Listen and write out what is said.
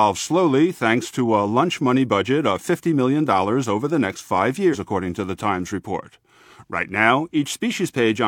evolve slowly thanks to a lunch money budget of $50 million over the next five years, according to the Times report. Right now, each species page on